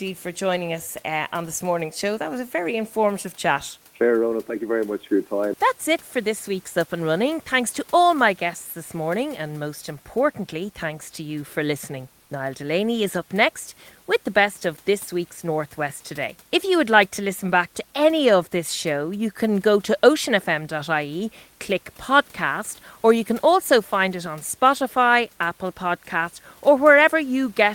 indeed for joining us uh, on this morning's show. That was a very informative chat. Claire Ronan, thank you very much for your time. That's it for this week's Up and Running. Thanks to all my guests this morning, and most importantly, thanks to you for listening. Niall Delaney is up next with the best of this week's Northwest Today. If you would like to listen back to any of this show, you can go to oceanfm.ie, click podcast, or you can also find it on Spotify, Apple Podcast, or wherever you get